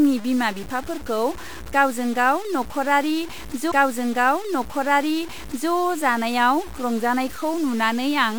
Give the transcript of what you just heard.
आंनि बिमा बिफाफोरखौ गावजोंगाव नख'रारि ज' जानायाव रंजानायखौ नुनानै आं